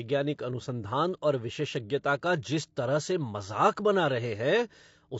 वैज्ञानिक अनुसंधान और विशेषज्ञता का जिस तरह से मज़ाक बना रहे हैं,